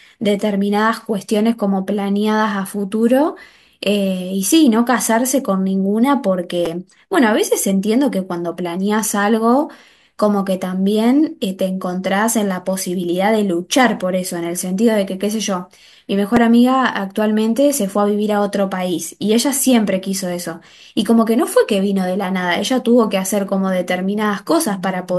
determinadas cuestiones como planeadas a futuro. eh, y sí, no casarse con ninguna porque, bueno, a veces entiendo que cuando planeas algo, como que también eh, te encontrás en la posibilidad de luchar por eso, en el sentido de que, qué sé yo, mi mejor amiga actualmente se fue a vivir a otro país y ella siempre quiso eso. Y como que no fue que vino de la nada, ella tuvo que hacer como determinadas cosas para